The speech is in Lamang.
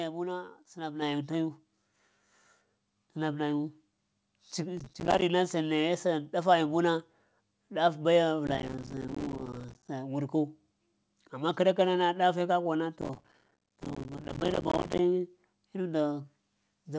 sənantuna sənab nayiŋ tayu sənab nayune, ts jigari na naye sənayiŋ ɗafayiŋ bewna, ɗaf baya arlayiŋ wurku amma kəɗa kana na daf kəkun na to ba ɗabe mnum nda